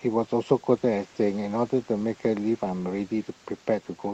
he was also quoted as saying in order to make her leave I'm already to prepared to go